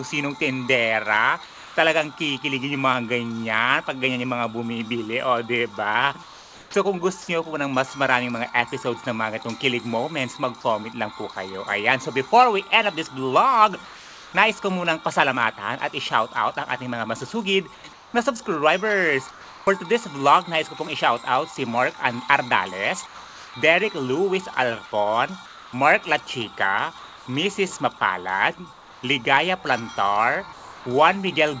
sinong tendera, talagang kikiligin yung mga ganyan. Pag ganyan yung mga bumibili. O, oh, di ba? So, kung gusto nyo po ng mas maraming mga episodes ng mga itong kilig moments, mag-comment lang po kayo. Ayan. So, before we end up this vlog, Nais ko munang pasalamatan at i-shoutout ang ating mga masusugid na subscribers. For today's vlog, nais ko pong i-shoutout si Mark Ardales, Derek Louis Alcon, Mark Lachica, Mrs. Mapalad, Ligaya Plantar, Juan Miguel